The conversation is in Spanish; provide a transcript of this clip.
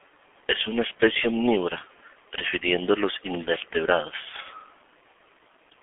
Es una especie omnívora, prefiriendo los invertebrados.